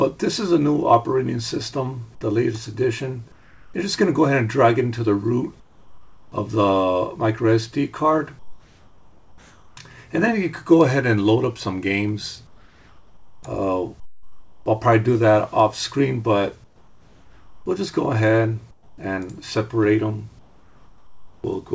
But this is a new operating system, the latest edition. You're just going to go ahead and drag it into the root of the micro SD card. And then you could go ahead and load up some games. Uh, I'll probably do that off screen, but we'll just go ahead and separate them. We'll go